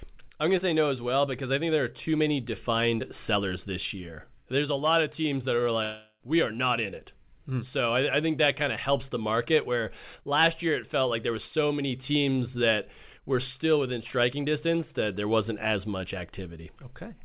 I'm going to say no as well because I think there are too many defined sellers this year. There's a lot of teams that are like, we are not in it. Mm. So I, I think that kind of helps the market where last year it felt like there was so many teams that were still within striking distance that there wasn't as much activity. Okay.